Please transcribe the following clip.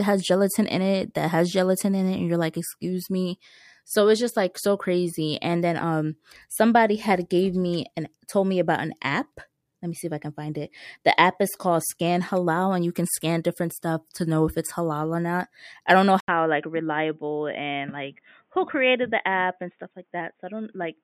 that has gelatin in it that has gelatin in it and you're like excuse me so it's just like so crazy and then um somebody had gave me and told me about an app let me see if i can find it the app is called scan halal and you can scan different stuff to know if it's halal or not i don't know how like reliable and like who created the app and stuff like that so i don't like